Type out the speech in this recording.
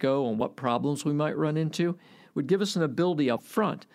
go and what problems we might run into would give us an ability up front